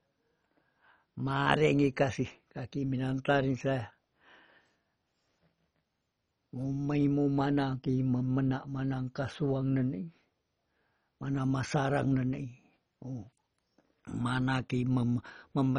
marenge kasi kakei minantaring seah, mo mei mo manang kei me- mena manangka suang neneih mana masarang nenei oh mana kei meme- memera